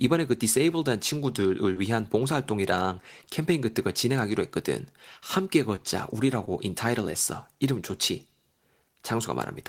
이번에 그 디세이블드한 친구들을 위한 봉사활동이랑 캠페인 같은 거 진행하기로 했거든. 함께 걷자 우리라고 인타이를 했어. 이름 좋지. 장수가 말합니다.